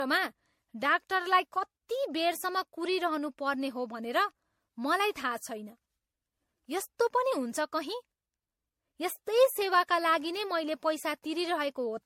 डाक्टरलाई कति बेरसम्म कुरिरहनु पर्ने हो भनेर मलाई थाहा छैन, यस्तो पनि हुन्छ कहीँ? यस्तै सेवाका लागि नै मैले पैसा तिरीरहेको हो